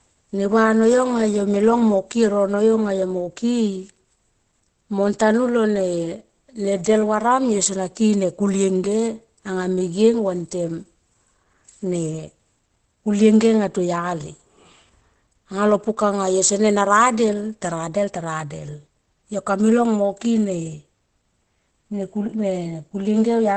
va nayo nga yo me long ko ki e rono yo nga yo mo ki i montanu lo ne de vanam yo sana ki kulienge anga memeng wantem ne kulienge nga toyali anga lo pakanga yo sene na nadel ta radel ta radel yo kame long mo ki ne kulienge au